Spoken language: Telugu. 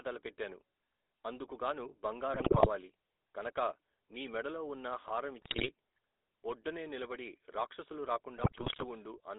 తలపెట్టాను, అందుకుగాను, బంగారం కావాలి కనక నీ మెడలో ఉన్న హారం ఇచ్చి, ఒడ్డునే నిలబడి, రాక్షసులు రాకుండా చూస్తూ ఉండు,